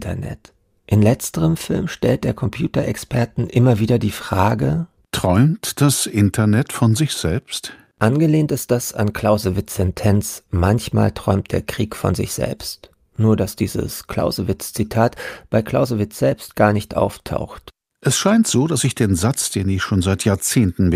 Internet. In letzterem Film stellt der Computerexperten immer wieder die Frage: Träumt das Internet von sich selbst? Angelehnt ist das an Clausewitz Sentenz: Manchmal träumt der Krieg von sich selbst. Nur, dass dieses Clausewitz-Zitat bei Clausewitz selbst gar nicht auftaucht. Es scheint so, dass ich den Satz, den ich schon seit Jahrzehnten